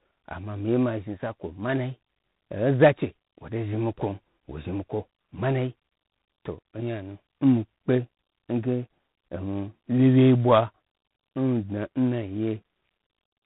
amma miye ma zhni za kwo manai ozoche woto zhni mi kwo wo zhni mi kwo manai to onya nu n mi kpe nge omi wyei wyei bwa n dna n na nyi ye